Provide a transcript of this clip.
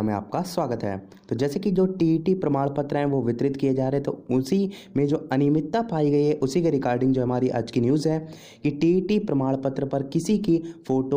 में आपका स्वागत है तो जैसे कि जो टीईटी e प्रमाण पत्र हैं वो वितरित किए जा रहे हैं तो उसी में जो अनियमितता पाई गई है उसी के रिकॉर्डिंग जो हमारी आज की न्यूज़ है कि टीईटी e प्रमाण पत्र पर किसी की फ़ोटो